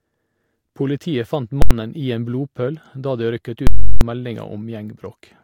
Politiet fant mannen i en blodpøl da de rykket på meldinga om gjeng-bråk.